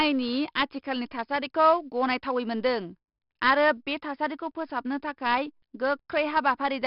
आयनि आथिखालनि थासारिखौ गनायथावै मोन्दों आरो बे थासारिखौ फोसाबनो थाखाय गोख्रै हाबाफारि